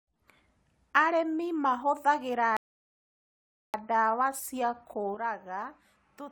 Arĩmi mahũthagĩra ndawa cia kũuraga